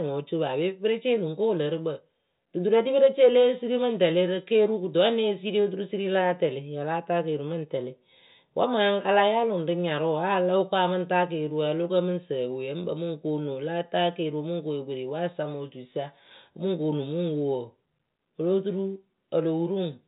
ŋwɨ oco paape perecee nɨŋ ko wɨlɨrɨkpǝ dudurǝ ɖi perecee lée siri mɨŋ tɛlɩ rɨ keriwǝ kɨto wǝ ne siri oturu siri la tɛlɩ ya la taa keriwu mɨŋ tɛlɩ wǝ mɨŋ ala yaalɨ ŋwɨ rɨ nyarɨwǝ waloko amɨŋ taa keriwǝ alo ko mɨŋ sǝ ewee mɨŋ bɨ mɨŋ koonu ala taa keriwʊ mɨŋ konnu ŋwɨ ekperiwaayɨsa motuisa mɨŋ koonu mɨŋ wo wɔɔ oloturu olo wuru ŋwɨ